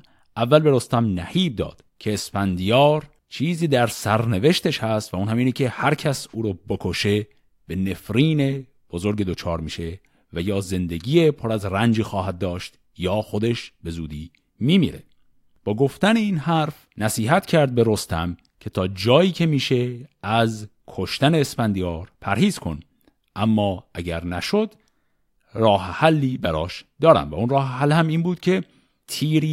اول به رستم نهیب داد که اسپندیار چیزی در سرنوشتش هست و اون همینه که هر کس او رو بکشه به نفرین بزرگ دوچار میشه و یا زندگی پر از رنجی خواهد داشت یا خودش به زودی میمیره با گفتن این حرف نصیحت کرد به رستم که تا جایی که میشه از کشتن اسپندیار پرهیز کن اما اگر نشد راه حلی براش دارم و اون راه حل هم این بود که تیری